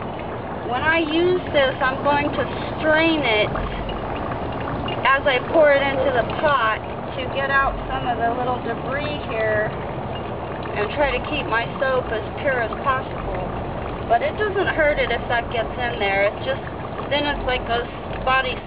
When I use this, I'm going to strain it as I pour it into the pot to get out some of the little debris here and try to keep my soap as pure as possible. But it doesn't hurt it if that gets in there. It's just, then it's like a body